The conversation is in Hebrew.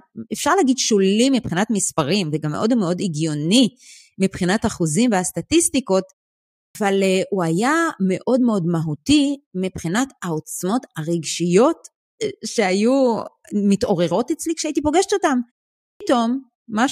אפשר להגיד שולי מבחינת מספרים, וגם מאוד מאוד הגיוני מבחינת אחוזים והסטטיסטיקות, אבל אה, הוא היה מאוד מאוד מהותי מבחינת העוצמות הרגשיות אה, שהיו מתעוררות אצלי כשהייתי פוגשת אותם. פתאום, מה